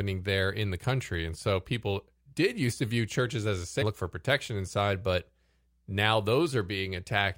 there in the country. And so people did used to view churches as a safe look for protection inside, but now those are being attacked